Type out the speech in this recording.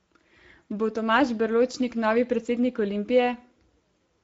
Bo Tomaž Berločnik novi predsednik Olimpije?